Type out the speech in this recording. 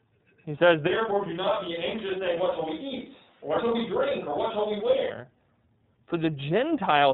he says, Therefore, do not be anxious, saying, What shall we eat? Or what shall we drink? Or what shall we wear? For the Gentiles